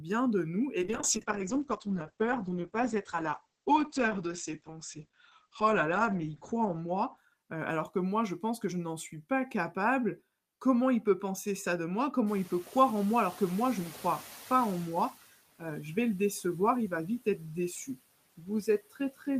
bien de nous Eh bien, c'est par exemple quand on a peur de ne pas être à la hauteur de ses pensées. Oh là là, mais il croit en moi, euh, alors que moi je pense que je n'en suis pas capable. Comment il peut penser ça de moi Comment il peut croire en moi alors que moi je ne crois pas en moi euh, Je vais le décevoir, il va vite être déçu. Vous êtes très très